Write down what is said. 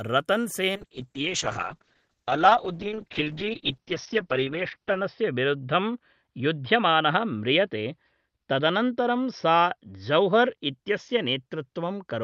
रतन् सेन् इत्येषः अलाउद्दीन् खिल्जी इत्यस्य परिवेष्टनस्य विरुद्धं युध्यमानः म्रियते, तदनन्तरं सा जौहर् इत्यस्य नेतृत्वं